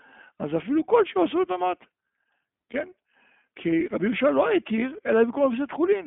אז אפילו כל שעשו את המת, כן? כי רבי יהושע לא התיר, אלא במקום הפסד חולין.